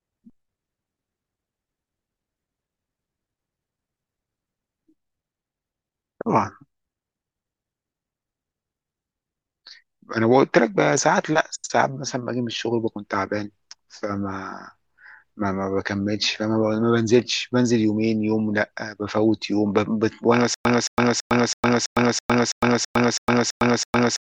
طبعا انا قلت لك بقى ساعات لا ساعات مثلا باجي من الشغل بكون تعبان فما ما ما بكملش فما ب- ما بنزلش بنزل يومين يوم لا بفوت يوم ب... ب... وانا ساعات